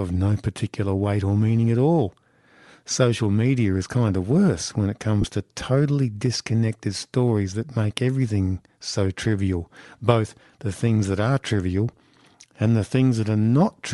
of no particular weight or meaning at all. Social media is kind of worse when it comes to totally disconnected stories that make everything so trivial, both the things that are trivial and the things that are not